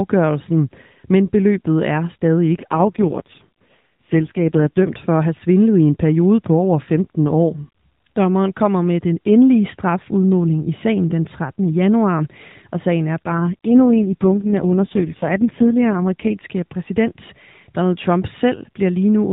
afgørelsen, men beløbet er stadig ikke afgjort. Selskabet er dømt for at have svindlet i en periode på over 15 år. Dommeren kommer med den endelige strafudmåling i sagen den 13. januar, og sagen er bare endnu en i bunken af undersøgelser af den tidligere amerikanske præsident. Donald Trump selv bliver lige nu